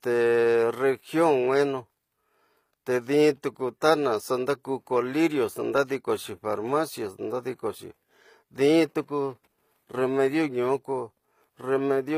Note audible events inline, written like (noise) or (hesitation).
(hesitation) regon nu enu te disu, tuku tana nga ku kolirio nxa ndedi koti farmacia, ndadi koxi, disu tuku remedio nu ko remedio